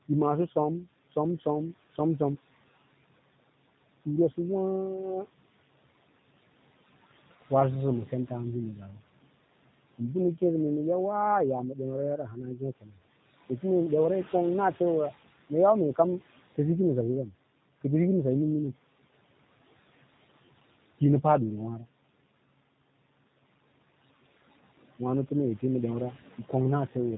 yi maaso som som som som som ɗira sə wǎǎ waaso səsə ms sents aham fidinggawa ən bə nə keẽ mee nə yaawa yaa ma de’uraya ra hana ngék, wa, ete mee yi ma déura yi kongna təəwo ra nə yawaa kam tə seki. Ra kə tə siki ma sase miniminiu kiyi pa ɗurawǎǎra wãnato ete mee ma ɗêura yi kongna ləəwora